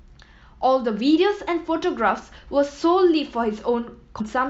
all the videos and photographs were solely for his own consumption